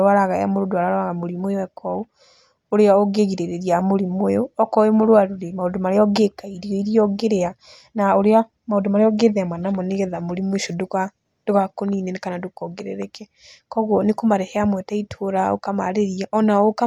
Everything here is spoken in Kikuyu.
arwaraga, mũndũ arwaraga mũrimũ ũyũ eka ũũ, ũrĩa ũngĩrigĩrĩria mũrimũ ũyũ, okorwo wĩ mũrwaru-rĩ, maũndũ marĩa ũngĩka, irio iria ũngĩrĩa na ũrĩa, maũndũ marĩa ũngĩthema namo nĩgetha mũrimũ ũcio ndũgakũnine kana ndũkongerereke. Kwogwo nĩ kũmarehe hamwe ta itũũra ũkamarĩria, onao